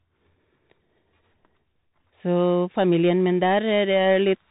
Så familien min der er litt...